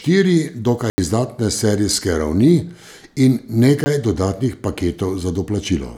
štiri dokaj izdatne serijske ravni in nekaj dodatnih paketov za doplačilo.